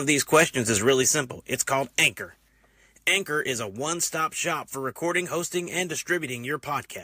of these questions is really simple it's called Anchor. Anchor is a one stop shop for recording, hosting, and distributing your podcast.